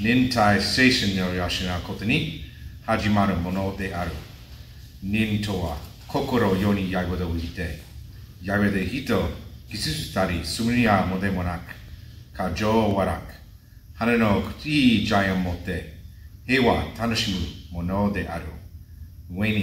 忍耐精神を養うことに始まるものである。忍とは、心世にやごでおいて、やごで人、キスしたり、すみにはもでもなく、過剰を笑く、羽の口いいジャイアン持って、平和を楽しむ。ものである。上